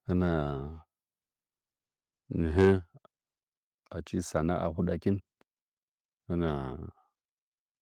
hɨna nɨhə'ə achi sana'a hudakin hɨna